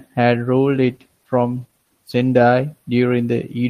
had ruled it from Sendai during the Edo